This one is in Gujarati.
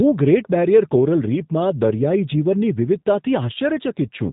હું ગ્રેટ બેરિયર કોરલ રીફમાં દરિયાઇ જીવનની વિવિધતાથી આશ્ચર્યચકિત છું.